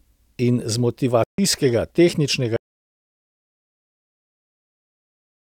In z motivacijskega, tehničnega